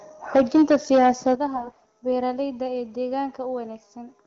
Xoojinta siyaasadaha beeralayda ee deegaanka u wanaagsan.